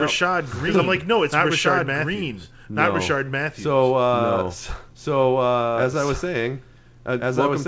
No. Because I'm like, no, it's Rashad Greene, not Rishard Matthews. No. So, uh, as I was saying, uh, welcome